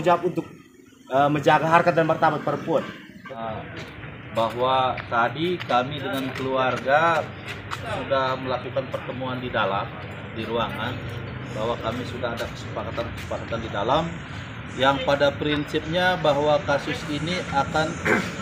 jawab untuk uh, menjaga harkat dan martabat perempuan nah, bahwa tadi kami dengan keluarga sudah melakukan pertemuan di dalam di ruangan bahwa kami sudah ada kesepakatan-kesepakatan di dalam yang pada prinsipnya bahwa kasus ini akan